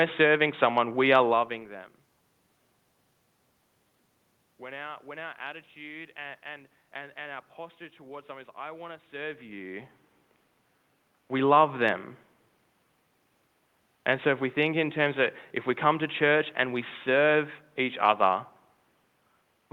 serving someone, we are loving them. When our, when our attitude and, and, and, and our posture towards someone is, I want to serve you, we love them. And so, if we think in terms of if we come to church and we serve each other,